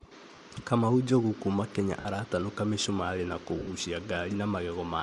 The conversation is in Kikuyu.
‘Kamau Njogu’ kuuma Kenya, aratanuka mi͂sumari͂ na ku͂guuci͂a gari na magego